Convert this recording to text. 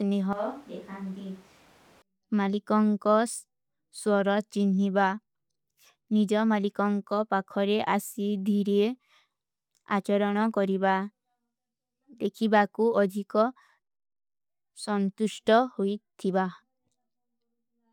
ସ୍ନିହୋ ଦେଖାଂତୀ। ମଲିକୋଂ କୋ ସ୍ଵାଗତ ଚିନ୍ହୀବା। ନିଜୋ ମଲିକୋଂ କୂ ପରିଚଯ କରିପାରଂତୀ କୀ। ଦେଖୀ ବାକୂ ଆଜୀ କୂ ସଂତୁଷ୍ଟା ହୁଈ ଥୀବା।